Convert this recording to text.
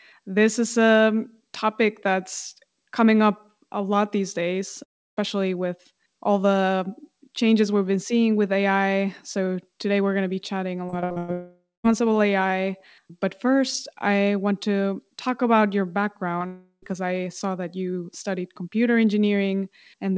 this is a topic that's coming up a lot these days, especially with all the changes we've been seeing with AI. So today we're going to be chatting a lot about responsible AI. But first, I want to talk about your background because I saw that you studied computer engineering and